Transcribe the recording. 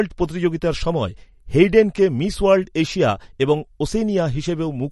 প্রতিযোগিতার সময় হেইডেনকে "মিস ওয়ার্ল্ড এশিয়া এবং ওশেনিয়া" হিসেবেও